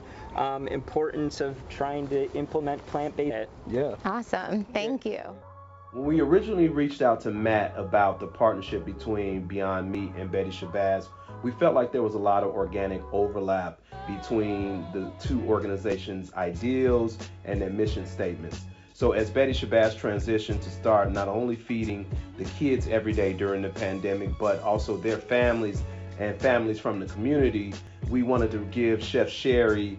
um, importance of trying to implement plant-based diet. Yeah. Awesome. Thank yeah. you. When we originally reached out to Matt about the partnership between Beyond Meat and Betty Shabazz, we felt like there was a lot of organic overlap between the two organizations' ideals and their mission statements. So, as Betty Shabazz transitioned to start not only feeding the kids every day during the pandemic, but also their families and families from the community, we wanted to give Chef Sherri